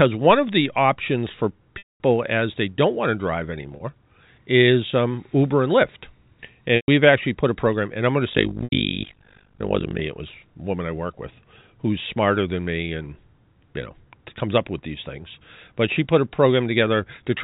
one of the options for people as they don't want to drive anymore is um, Uber and Lyft. And we've actually put a program, and I'm going to say we, it wasn't me, it was a woman I work with who's smarter than me and, you know, comes up with these things. But she put a program together to try